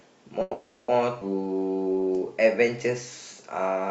more to adventures uh